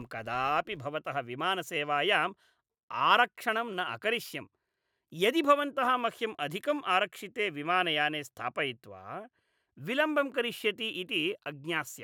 कदापि भवतः विमानसेवायाम् आरक्षणं न अकरिष्यम् यदि भवन्तः मह्यं अधिकम् आरक्षिते विमानयाने स्थापयित्वा विलम्बं करिष्यति इति अज्ञास्यम्।